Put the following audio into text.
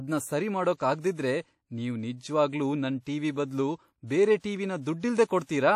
ಅದ್ನ ಸರಿಮಾಡೋಕ್ ಆಗ್ದಿದ್ರೆ ನೀವ್ ನಿಜ್ವಾಗ್ಲೂ ನನ್ ಟಿ.ವಿ. ಬದ್ಲು ಬೇರೆ ಟಿ.ವಿ.ನ ದುಡ್ಡಿಲ್ದೇ ಕೊಡ್ತೀರಾ?